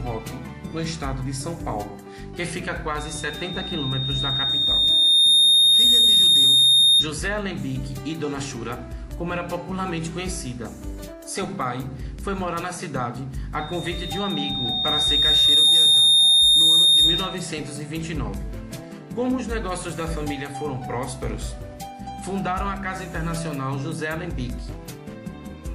Roque, no estado de São Paulo, que fica a quase 70 quilômetros da capital. Filha de judeus, José Lembic e Dona Shura, como era popularmente conhecida. Seu pai foi morar na cidade, a convite de um amigo, para ser caixeiro viajante, no ano de 1929. Como os negócios da família foram prósperos, fundaram a Casa Internacional José Alembique.